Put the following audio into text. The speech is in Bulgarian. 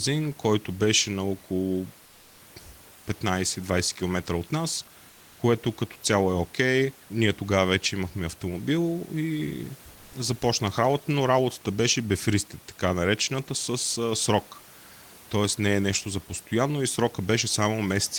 магазин, който беше на около 15-20 км от нас, което като цяло е окей. Okay. Ние тогава вече имахме автомобил и започнах работа, но работата беше бефристит, така наречената, с срок т.е. не е нещо за постоянно и срока беше само месец